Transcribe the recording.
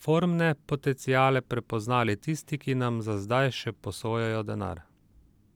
reformne potenciale prepoznali tisti, ki nam za zdaj še posojajo denar?